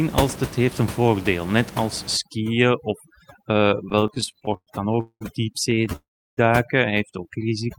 als het heeft een voordeel. Net als skiën of eh, welke sport dan ook, diepzee duiken, heeft ook risico's. Maar dat is een